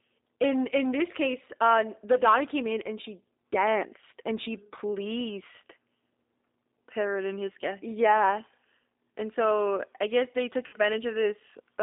in in this case, uh, the daughter came in and she danced and she pleased Herod and his guests. Yeah. And so I guess they took advantage of this